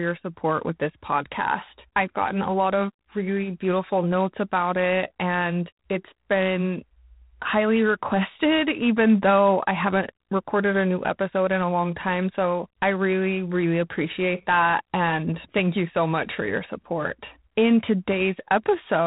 your support with this podcast. I've gotten a lot of really beautiful notes about it, and it's been highly requested, even though I haven't recorded a new episode in a long time. So I really, really appreciate that. And thank you so much for your support. In today's episode,